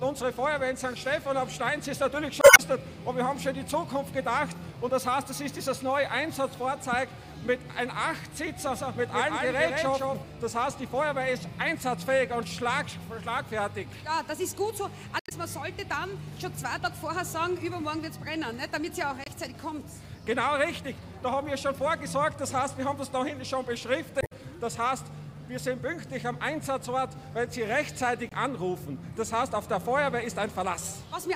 unsere Feuerwehr in St. Stefan auf Steins ist natürlich gerüstet. und wir haben schon die Zukunft gedacht. Und das heißt, das ist dieses neue Einsatzfahrzeug mit einem Achtsitzer, mit allen Gerätschaften. Das heißt, die Feuerwehr ist einsatzfähig und schlag, schlagfertig. Ja, das ist gut so. Allerdings, man sollte dann schon zwei Tage vorher sagen, übermorgen wird es brennen, ne? damit es ja auch rechtzeitig kommt. Genau richtig. Da haben wir schon vorgesorgt. Das heißt, wir haben das da hinten schon beschriftet. Das heißt, wir sind pünktlich am Einsatzort, wenn Sie rechtzeitig anrufen. Das heißt, auf der Feuerwehr ist ein Verlass. Was mir